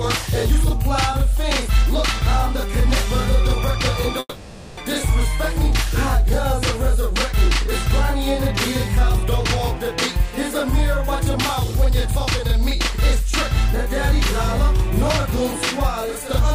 work, and you supply the fiends. Look, I'm the connect, whether direct indirectly. Disrespect me, the cops don't walk the beat. Here's a mirror, watch your mouth when you're talking to me. It's trick, now daddy dollar, not a goon squad. It's the